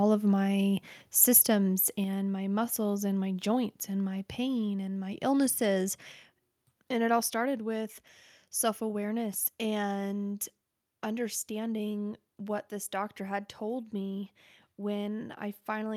all of my systems and my muscles and my joints and my pain and my illnesses. And it all started with self awareness and understanding what this doctor had told me when I finally